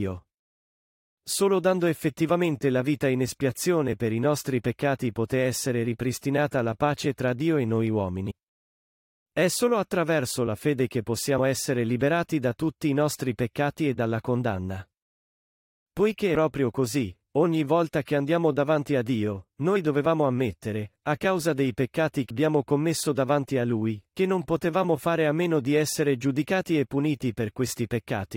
Dio, Solo dando effettivamente la vita in espiazione per i nostri peccati poté essere ripristinata la pace tra Dio e noi uomini. È solo attraverso la fede che possiamo essere liberati da tutti i nostri peccati e dalla condanna. Poiché proprio così, ogni volta che andiamo davanti a Dio, noi dovevamo ammettere, a causa dei peccati che abbiamo commesso davanti a Lui, che non potevamo fare a meno di essere giudicati e puniti per questi peccati.